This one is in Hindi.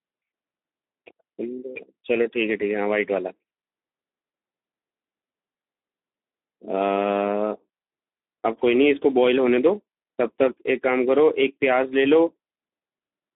चलो ठीक है ठीक है हाँ वाइट वाला अब कोई नहीं इसको बॉईल होने दो तब तक एक काम करो एक प्याज ले लो